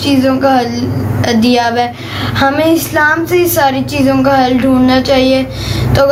चीज़ों का हल दिया हुआ है हमें इस्लाम से ही सारी चीज़ों का हल ढूंढना चाहिए तो